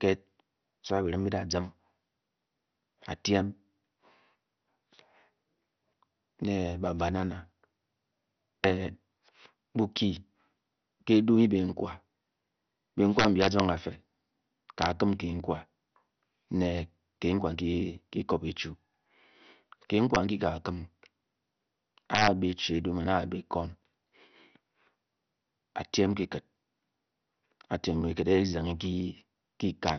so that byirim bi da'zim a'tiem. bé bukyi ke. edu nyi benkwo benkwo nyi azung afee. kaakim kenkwa ue wki la'kwop e-chu. kenkwa nki káákim we'kenkwa nkyi-ki kwōp e-chu. ueikwa nkyi kaakim aa'be-chi eduu ēmen aabe kwon a'tiem kiket. ezinge nki